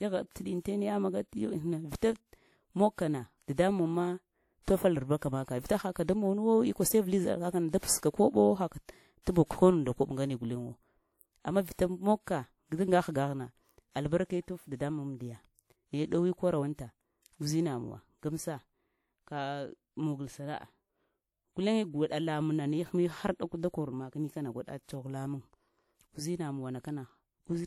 yaghtɗə antene ya marga tiyo vita mongkana dadabaŋ ma tof albarkamava vita haka da monuwo ikwa sai vli zɗla kaknana da psə ka koɓo hakat hul da koɓo ngane guleŋo amma vita mogka daŋga hgahgna albarka tof dadabaŋ amdiya naye ɗo we kwara-wanta uzinamuwa gamsa ka mugal sanma'ah guleŋə gwaɗa lamaŋ nane hmə harɗakana dakar makni kana gwaɗa tsgho lamaŋ uzinamuna kana uzin